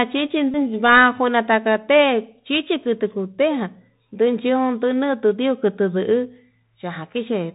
chichi ndu va'a njuna tata te chichi kutu kuu tejá, ndionon nduu kutu nduu yakitautu yee